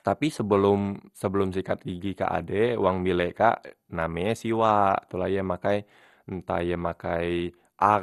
tapi sebelom sebelom sikat gigi kak ade wang bilek kak name e siwak, tu la ye makai ntah ye makai